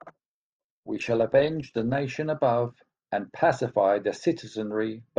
We shall avenge the nation above, and pacify the citizenry